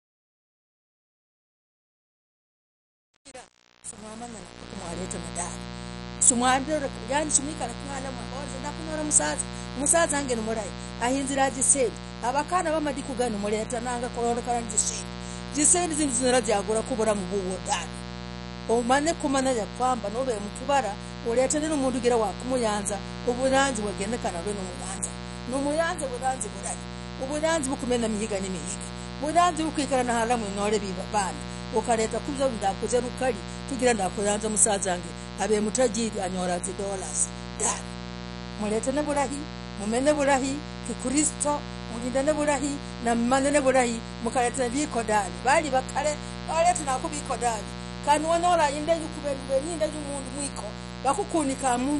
Mmanyane mkadolahkuzirahmbah, kuvolah vuzaa ndakanyolah msazaa msaza wag havenazisendii msazah wag nimlahi hahizirah avenazisendii wavakanah wamadiku nganooh vayanzaa vasaza chigirah zisendii zisendii zinoo linyalah kugulah mlammguguo dahv noo manyekumanya yakwamba novemkivalah uletane nimnduu wakumyanzaa myazii yagenekanah noo nemyazaa noomyazii vulai noomyazii yakumanya mingaa na mingaa vuyazii wakukarah harara mnyol vanaa ukaletah mnduu chigirah anyolah zindolahh dahv mletane vulai kukristo mmanyane vulai mkaletanah ku vioo dahv wakale wakuletana vikoo dahv kandi naunyolah uv hindaa vikoo wakukunikia